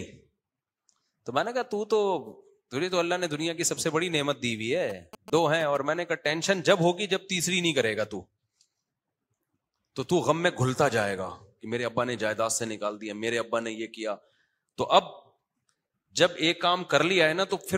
تو میں نے کہا تو تو تو تجھے اللہ نے دنیا کی سب سے بڑی نعمت دی ہوئی ہے دو ہیں اور میں نے کہا ٹینشن جب ہوگی جب تیسری نہیں کرے گا تو تو تو غم میں گھلتا جائے گا کہ میرے ابا نے جائیداد سے نکال دیا میرے ابا نے یہ کیا تو اب جب ایک کام کر لیا ہے نا تو پھر